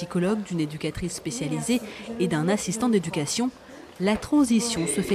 psychologue, d'une éducatrice spécialisée et d'un assistant d'éducation la transition se fait